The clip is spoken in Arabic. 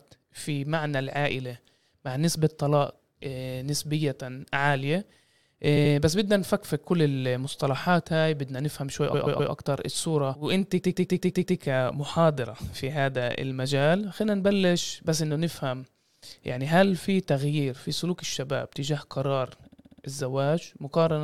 في معنى العائلة مع نسبة طلاق آه، نسبية عالية آه، بس بدنا نفكفك كل المصطلحات هاي بدنا نفهم شوي أكتر الصورة وأنت كمحاضرة في هذا المجال خلينا نبلش بس إنه نفهم يعني هل في تغيير في سلوك الشباب تجاه قرار الزواج مقارنة